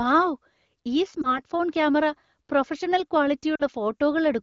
Wow ! ഈ smartphone camera professional ക്വാളിറ്റിയുള്ള ഫോട്ടോകൾ എടുക്കും.